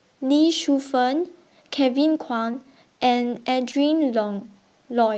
Lee Shu Fen Kevin Kwan and Adrin Long Loi